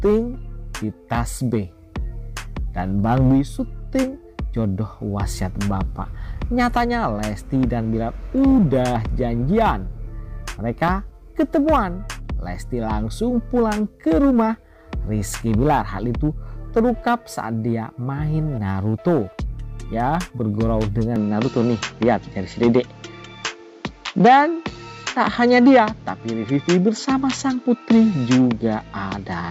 di Tasbih dan Bang Dwi syuting jodoh wasiat Bapak. Nyatanya Lesti dan Bilar udah janjian. Mereka ketemuan. Lesti langsung pulang ke rumah Rizky Bilar. Hal itu terungkap saat dia main Naruto. Ya, bergurau dengan Naruto nih. Lihat dari si Dedek dan tak hanya dia, tapi Vivi bersama sang putri juga ada